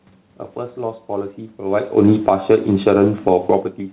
a First Loss policy provides only partial insurance for properties